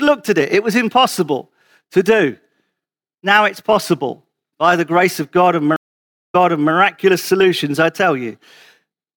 looked at it, it was impossible to do. Now it's possible by the grace of God and miraculous solutions, I tell you.